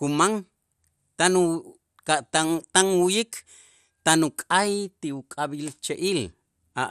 kuman tan u ka' tan tan u'yik tan uk'ay ti uk'ab'il che'il